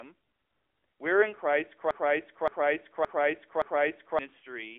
we're in Christ, Christ ministry